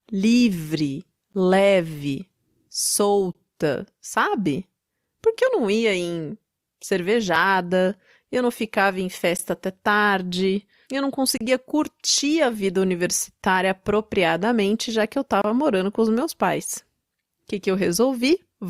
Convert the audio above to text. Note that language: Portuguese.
livre, leve, solta, sabe? Porque eu não ia em cervejada, eu não ficava em festa até tarde, eu não conseguia curtir a vida universitária apropriadamente, já que eu estava morando com os meus pais. O que, que eu resolvi?